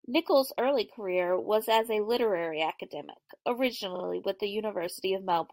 Nicholls' early career was as a literary academic, originally with The University of